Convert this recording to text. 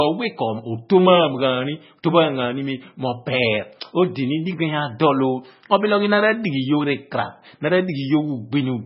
a we ko to mam gha ni mo okpeer odini nigey a dol oho. Obile ogho na radighi yougo ikaraph nara nighi yoogh ugbini